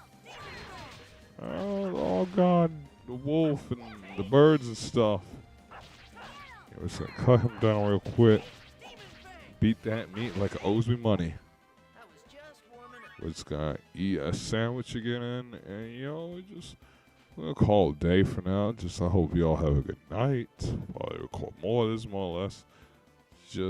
Oh, oh god. The wolf and the birds and stuff. Yo, going to cut him down real quick. Beat that meat like it owes me money. We're just going to eat a sandwich again and, yo, just. We'll call it day for now. Just I hope y'all have a good night. Probably record more of this, more or less.